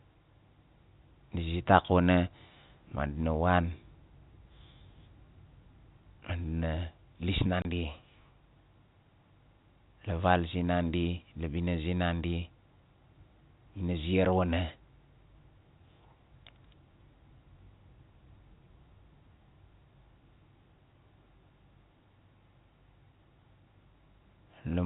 di zitak wana madina wan madina lis nandi la val zinandi la bina zinandi dina ziar wana